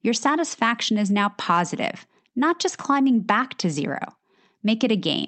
your satisfaction is now positive, not just climbing back to zero. Make it a game.